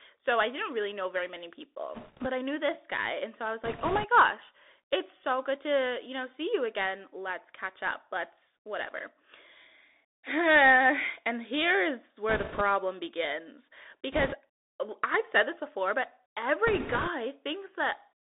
So I didn't really know very many people. But I knew this guy and so I was like, "Oh my gosh, it's so good to, you know, see you again. Let's catch up. Let's whatever." and here is where the problem begins because I've said this before, but every guy thinks that